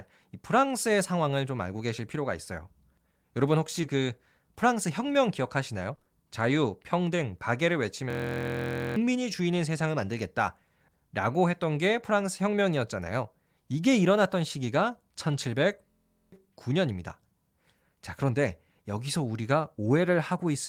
프랑스의 상황을 좀 알고 계실 필요가 있어요. 여러분 혹시 그 프랑스 혁명 기억하시나요? 자유, 평등, 박애를 외치면서 국민이 주인인 세상을 만들겠다. 라고 했던 게 프랑스 혁명이었잖아요. 이게 일어났던 시기가 1789년입니다. 자, 그런데 여기서 우리가 오해를 하고 있으면